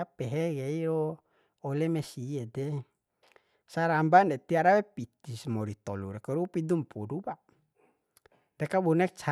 pehe kairo ole mesi ede saramban de tiara pitis mori tolu de karu'u pidum mpuru pa de kabunek cara